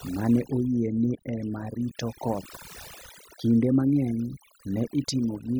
mane oyie ni ema rito koth. Kiinde mang'eny ne iting'o